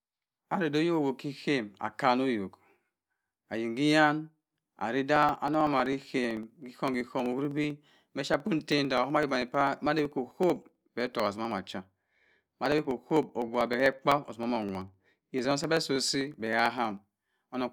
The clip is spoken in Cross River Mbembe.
Ara bi oyok oho ki ikam akan nẹ oyok ayin ki eyan ara da onnon ara ikam ki ohohm owuri bi ma ephypum mada aya kko-ko bẹ ottoku atzima acha mada awa ko-kpo abgubua bẹ kẹ ekpa osima ewa, isom sa bẹ, be ka